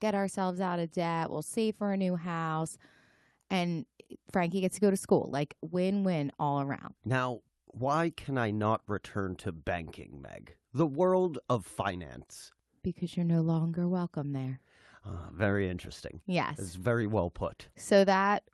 get ourselves out of debt. We'll save for a new house. And Frankie gets to go to school. Like win win all around. Now, why can I not return to banking, Meg? The world of finance. Because you're no longer welcome there. Uh, very interesting. Yes. It's very well put. So that,